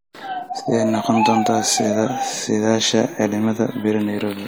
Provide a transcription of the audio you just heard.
sidee noqon doontaa saadaasha cimilada berri nairobi